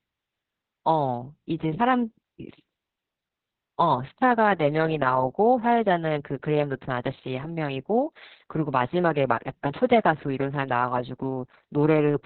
어, 이제 사람, 어, 스타가 네명이 나오고, 사회자는 그 그레이엄 노튼 아저씨 한명이고 그리고 마지막에 막 약간 초대 가수 이런 사람 나와가지고, 노래를